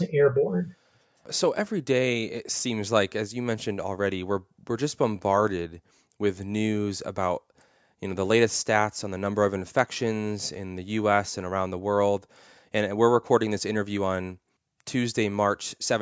airborne. So every day it seems like, as you mentioned already, we're we're just bombarded with news about you know the latest stats on the number of infections in the U.S. and around the world. And we're recording this interview on Tuesday, March